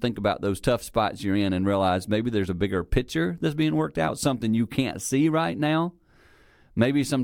think about those tough spots you're in and realize maybe there's a bigger picture that's being worked out, something you can't see right now. Maybe